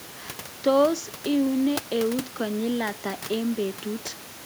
Tos iune eut konyil ata eng betut.